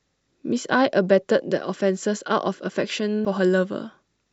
Miss I abetted the offences out of affection for her lover